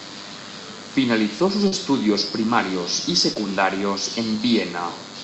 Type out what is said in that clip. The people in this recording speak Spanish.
Finalizó sus estudios primarios y secundarios en Viena.